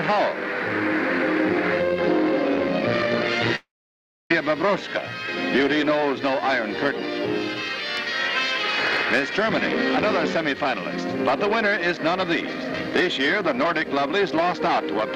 Howell. Babrowska. Beauty knows no iron curtains. Miss Germany, another semifinalist. But the winner is none of these. This year, the Nordic lovelies lost out to a